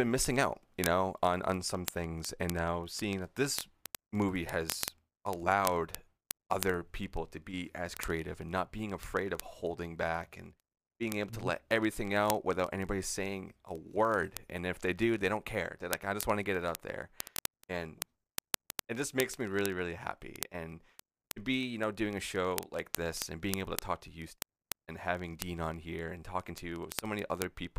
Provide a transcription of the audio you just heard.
been missing out, you know, on on some things, and now seeing that this movie has allowed other people to be as creative and not being afraid of holding back and being able to mm-hmm. let everything out without anybody saying a word. And if they do, they don't care. They're like, I just want to get it out there. And it just makes me really, really happy. And to be, you know, doing a show like this and being able to talk to you and having Dean on here and talking to so many other people